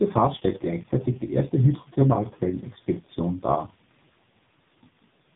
Fahrt stellt gleichzeitig die erste Hydrothermalquellen-Expedition dar.